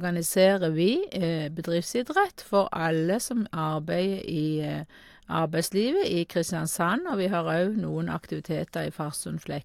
organiserer vi bedriftsidrett for alle som arbeider i arbeidslivet i Kristiansand, og vi har òg noen aktiviteter i Farsund,